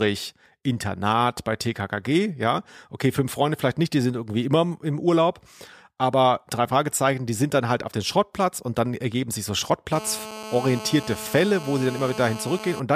sprich Internat bei TKKG, ja, okay, fünf Freunde vielleicht nicht, die sind irgendwie immer im Urlaub, aber drei Fragezeichen, die sind dann halt auf den Schrottplatz und dann ergeben sich so schrottplatzorientierte Fälle, wo sie dann immer wieder dahin zurückgehen. Und